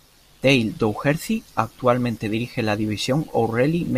Dale Dougherty actualmente dirige la división O'Reilly